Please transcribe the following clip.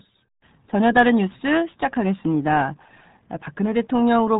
뉴스. 전혀 다른 뉴스 시작하겠습니다. 박근혜 대통령으로부터